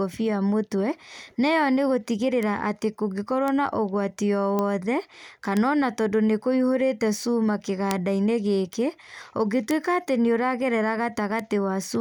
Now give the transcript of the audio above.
ngũbia mũtwe, na ĩyo nĩgũtigĩrĩra atĩ kũngĩkorwo na ũgwati o wothe, kana ona tondũ nĩkũihũrĩte cuma kĩgandainĩ gĩkĩ, ũngĩtuĩka atĩ nĩũragerera gatagatĩ wa